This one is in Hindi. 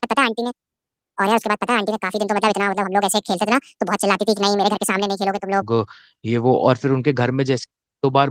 पता है आंटी ने और यार उसके बाद पता है आंटी ने काफी दिन तो मतलब इतना मतलब हम लोग ऐसे खेलते थे ना तो बहुत चिल्लाती थी कि नहीं मेरे घर के सामने नहीं खेलोगे तुम लोग ये वो और फिर उनके घर में जैसे दो बार